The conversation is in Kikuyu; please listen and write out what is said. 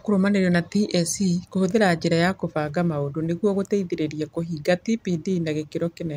kĩrũmanĩrĩrio na TSC kũhũthĩra njĩra ya kũbanga maũndũ nĩguo gũteithĩrĩrie kũhingia TPD na gĩkĩro kĩnene.